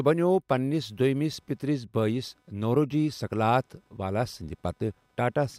بنیو پننِس دویمِس پِترِس بٲیِس نوروجی سكلات والا سٕندِ پتہٕ ٹاٹا